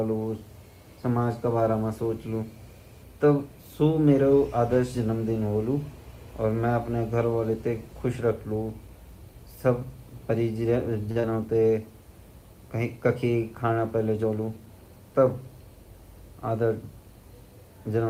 सबसे आदर्श